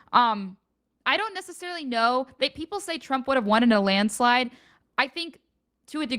Um, I don't necessarily know that people say Trump would have won in a landslide. I think to a